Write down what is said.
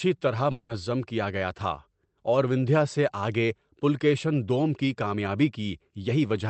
طرح منظم کیا گیا تھا اور وندھیا سے آگے پلکیشن دوم کی کامیابی کی یہی وجہ